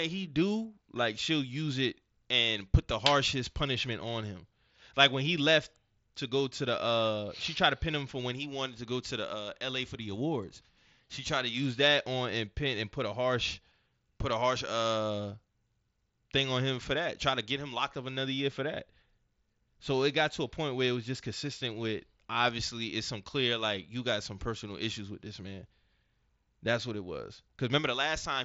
he do, like she'll use it and put the harshest punishment on him. Like when he left to go to the uh she tried to pin him for when he wanted to go to the uh LA for the awards. She tried to use that on and pin and put a harsh put a harsh uh thing on him for that. Try to get him locked up another year for that. So it got to a point where it was just consistent with obviously it's some clear like you got some personal issues with this man. That's what it was. Cause remember the last time